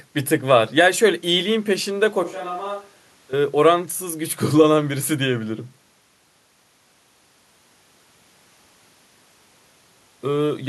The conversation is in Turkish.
bir tık var. Ya şöyle iyiliğin peşinde koşan ama e, orantısız güç kullanan birisi diyebilirim. Ee,